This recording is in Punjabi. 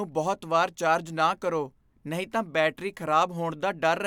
ਨੂੰ ਬਹੁਤ ਵਾਰ ਚਾਰਜ ਨਾ ਕਰੋ ਨਹੀਂ ਤਾਂ ਬੈਟਰੀ ਖ਼ਰਾਬ ਹੋਣ ਦਾ ਡਰ